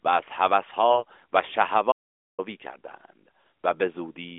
و از حوثها و شهوات پیروی کردند و به زودی